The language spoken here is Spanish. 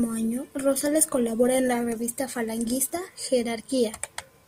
año Rosales colabora en la revista falangista "Jerarquía".